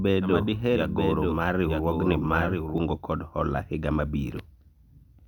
ng'ama diher mar bedo jagoro mar riwruogni mar kungo kod hola higa mabiro ?